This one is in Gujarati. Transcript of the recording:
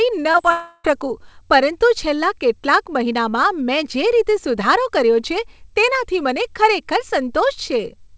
ન પણ શકું પરંતુ છેલ્લા કેટલાક મહિનામાં મેં જે રીતે સુધારો કર્યો છે તેનાથી મને ખરેખર સંતોષ છે.